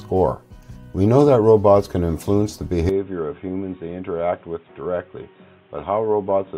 score. We know that robots can influence the behavior of humans they interact with directly, but how robots